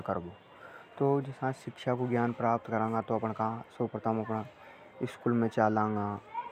करबो। शुरू में स्कूल चालांगा।